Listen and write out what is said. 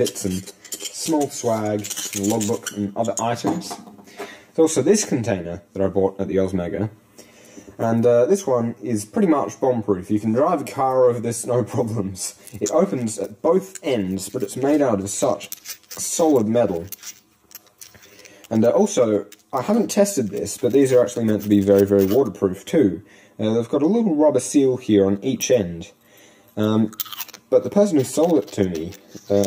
fit some small swag, logbook, and other items. There's also this container that I bought at the Osmega. And uh, this one is pretty much bombproof. You can drive a car over this, no problems. It opens at both ends, but it's made out of such solid metal. And uh, also, I haven't tested this, but these are actually meant to be very, very waterproof too. Uh, they've got a little rubber seal here on each end. Um, but the person who sold it to me uh,